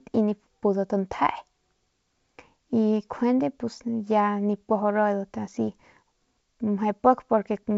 biu njee y juande pus ya nip kuajau ruadat meje pik porque